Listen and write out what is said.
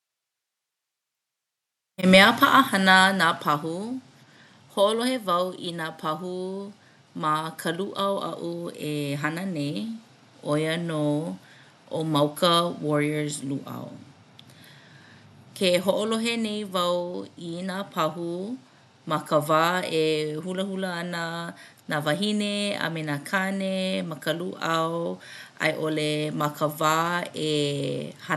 He mea paʻahana nā pahu. Hoʻolohe wau i nā pahu ma ka lūʻau aʻu e hana nei ʻo ia nō ʻo Mauka Warriors Lūʻau. Ke hoʻolohe nei wau i nā pahu ma ka wā e hulahula ana nā wahine a me nā kāne ma ka lūʻau a i ʻole ma ka wā e hana